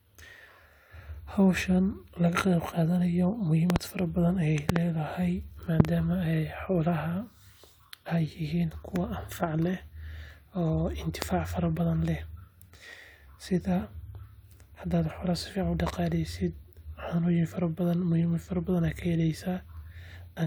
Howshaan laga qeyb qaadanaayo muhiimad fara badan ayeey ledahay maadaama xolaha ay yihiin kuwa anfac leh oo intifaac fara badan leh sida hadaad xolaha sifican udaqaaleysid caanooyin fara badan muhiima fara badan aa kaheleysaa